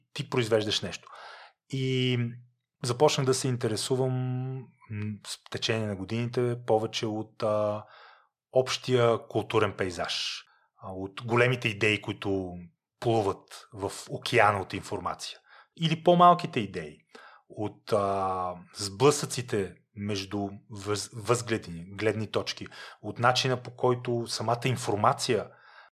Ти произвеждаш нещо. И започнах да се интересувам с течение на годините повече от а, общия културен пейзаж, от големите идеи, които плуват в океана от информация, или по-малките идеи, от а, сблъсъците между въз, възгледи, гледни точки, от начина по който самата информация